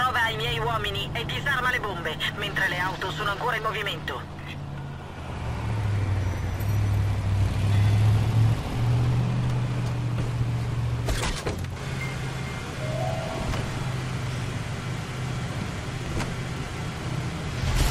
trova i miei uomini e disarma le bombe, mentre le auto sono ancora in movimento.